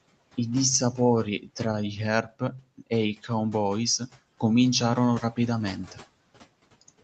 I dissapori tra gli Earp ed i "Cowboys" cominciarono rapidamente.